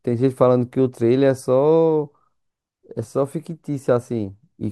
Tem gente falando que o trailer é só, é só fictício assim. E